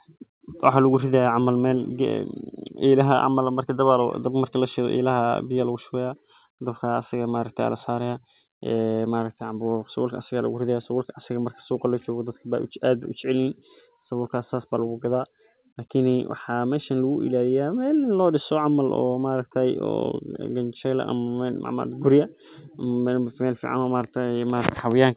waxaa lagu ridhaya meel elaha camal aya lagu shubaya Mark dabka aya lasaraya marka aad ayey ujecelyihin sabulka sas ba lagu gadha lakini maxaa meshan lagu ilaliya meel kanjel eh ama xayawanka